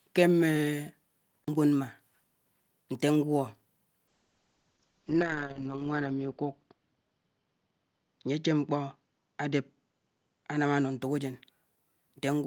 kè mmè mboñ mma nte ngwò nà nó nwaan ámi ákùk ányè chè mkpò á dèp ánám ánò ntókájèn nté ngwó